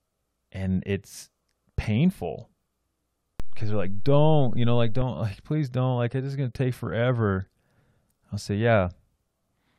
And it's painful because they're like, don't, you know, like, don't, like, please don't, like, it's going to take forever. I'll say, yeah,